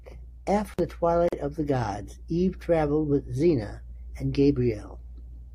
After the Twilight of the Gods, Eve travelled with Xena and Gabrielle.